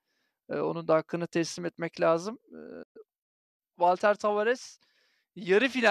onun da hakkını teslim etmek lazım. Walter Tavares yarı final